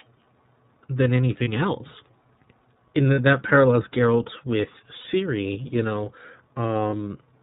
than anything else. In that parallels Geralt with Ciri, you know, um,